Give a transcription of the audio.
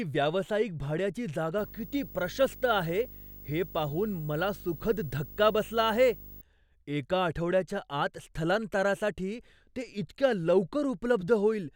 व्यावसायिक भाड्याची जागा किती प्रशस्त आहे हे पाहून मला सुखद धक्का बसला आहे. एका आठवड्याच्या आत स्थलांतरासाठी ते इतक्या लवकर उपलब्ध होईल